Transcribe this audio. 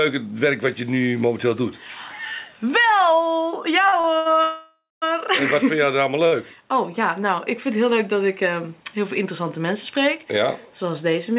leuk het werk wat je nu momenteel doet? Wel, ja hoor. En wat vind jij er nou allemaal leuk? Oh ja, nou, ik vind het heel leuk dat ik ehm, heel veel interessante mensen spreek. Ja. Zoals deze